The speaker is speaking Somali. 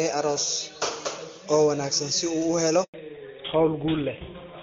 aroos oo wanaagsan si uu u helo hawl guul leh.